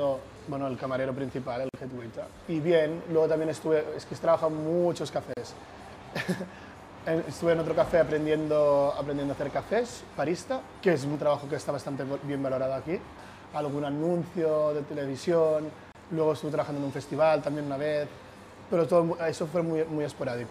bueno, el camarero principal, el head waiter. Y bien, luego también estuve, es que he trabajado en muchos cafés. estuve en otro café aprendiendo, aprendiendo a hacer cafés, parista, que es un trabajo que está bastante bien valorado aquí. Algún anuncio de televisión, luego estuve trabajando en un festival también una vez, pero todo, eso fue muy, muy esporádico.